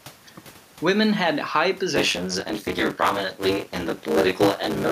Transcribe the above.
Women had high positions and figure promininently in the political and